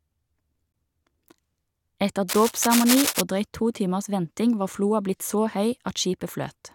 Etter dåpsseremoni og drøyt to timers venting var floa blitt så høy at skipet fløt.